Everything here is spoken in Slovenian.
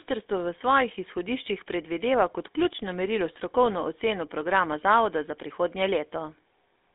Ministrstvo v svojih izhodiščih predvideva kot ključno merilo strokovno oceno programa zavoda za prihodnje leto.